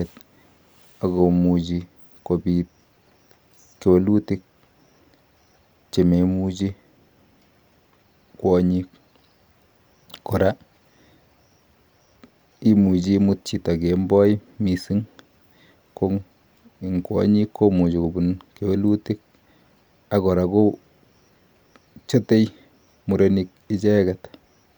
yaa misssing